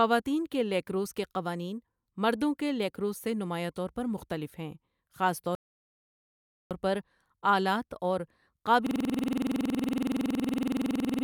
خواتین کے لیکروس کے قوانین مردوں کے لیکروس سے نمایاں طور پر مختلف ہیں، خاص طور پر آلات اور قابل